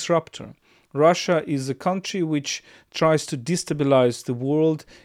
disruptor. Russia is a country which tries to destabilize the world